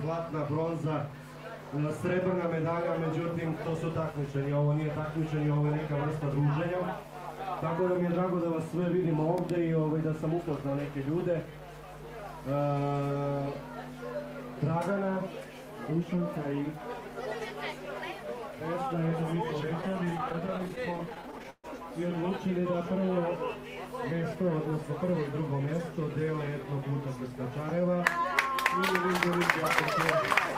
zlatna bronza, e, srebrna medalja, međutim to su takmičenje, ovo nije takmičenje, ovo je neka vrsta druženja. Tako da mi je drago da vas sve vidimo ovdje i ovaj, da sam upoznao neke ljude. E, Dragana, Dušanka i Vesna jedno da smo smo i odlučili da prvo mjesto, odnosno prvo i drugo mjesto, deo buta utakmiska Čareva. Obrigado,